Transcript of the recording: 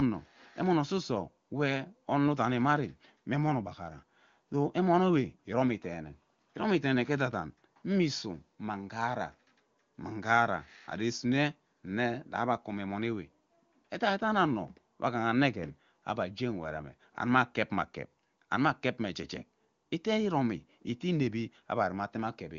ususo we ono idari ma ari me emon ugbaghara emon ewe iromin deene isomi deene ke edadan mmisu ammang ughara nghara ari usene nne saba adan emon ew. edadina ono we agaha anegen ebe agee uwet mme ebe kep mme akep obe kep me ejek ejek ete iromi ete evivi ebe amama ete mme akavi